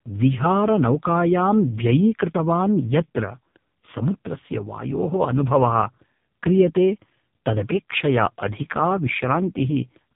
विहारनौकायां व्ययी कृतवान् यत्र समुद्रस्य वायोः अनुभवः क्रियते तदपेक्षया अधिका विश्रान्तिः